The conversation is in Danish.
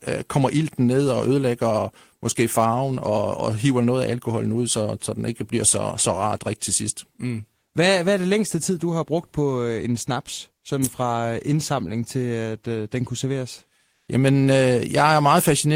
øh, kommer ilten ned og ødelægger måske farven og, og hiver noget af alkoholen ud, så, så den ikke bliver så, så rar at drikke til sidst. Mm. Hvad, hvad er det længste tid, du har brugt på øh, en snaps, sådan fra indsamling til, at øh, den kunne serveres? Jamen, øh, jeg er meget fascineret